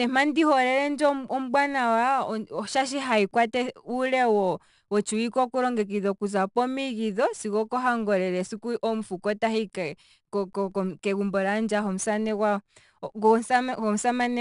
mpa ndi hoolele ndjo mbwaa nawa osho hahi kwata ike uule wotshi wike okulongekidha okuza ike pomiigidho sigo esiku lyohango esiku omufuko tahi kegumbo lyaandja homusamane